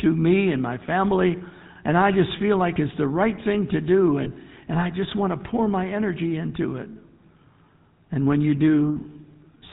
to me and my family. And I just feel like it's the right thing to do. And, and I just want to pour my energy into it. And when you do,